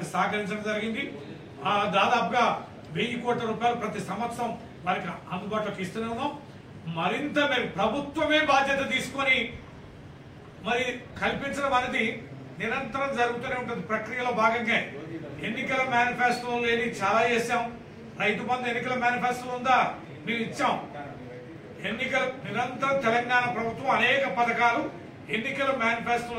సహకరించడం జరిగింది ఆ దాదాపుగా వెయ్యి కోట్ల రూపాయలు ప్రతి సంవత్సరం వారికి అందుబాటులోకి ఇస్తూనే ఉన్నాం మరింత మీరు ప్రభుత్వమే బాధ్యత తీసుకొని మరి కల్పించడం అనేది నిరంతరం జరుగుతూనే ఉంటుంది ప్రక్రియలో భాగంగా ఎన్నికల మేనిఫెస్టో లేని చాలా చేసాం రైతు బంధు ఎన్నికల మేనిఫెస్టో ఉందా మేము ఇచ్చాం ఎన్నికల నిరంతరం తెలంగాణ ప్రభుత్వం అనేక పథకాలు ఎన్నికల మేనిఫెస్టోలో